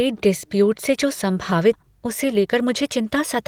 trade dispute से जो संभावित उसे लेकर मुझे चिंता सता